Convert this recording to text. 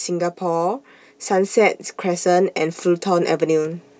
Singapour Sunsets Crescent and Fulton Avenue